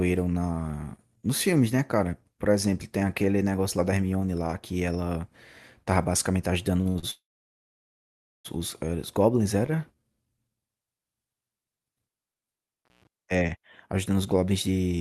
incluíram na. Nos filmes, né, cara? Por exemplo, tem aquele negócio lá da Hermione lá, que ela tava basicamente ajudando os, os, eh, os Goblins, era? É, ajudando os Goblins de.